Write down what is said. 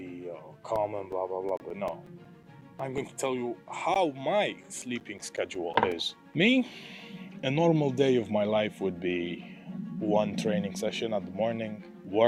uh, common, blah, blah, blah, but no. I'm going to tell you how my sleeping schedule is. Me, a normal day of my life would be one training session at the morning, work,